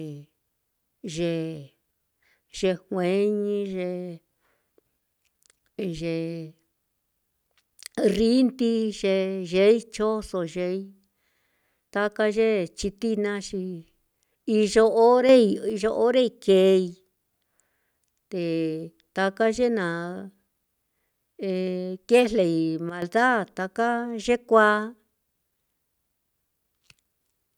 ye ye jueñi, ye ye rrindi, ye yeei chonso yeei taka ye chitií na xi iyo orei, iyo orei keei te taka ye naá eh kijlei malda taka yekuāā.